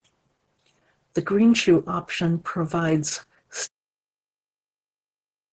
The greenshoe option provides stability and liquidity to a